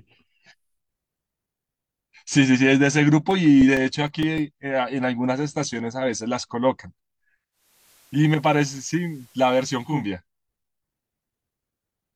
Sí, sí, sí, es de ese grupo y de hecho aquí eh, a- en algunas estaciones a veces las colocan. Y me parece, sí, la versión cumbia.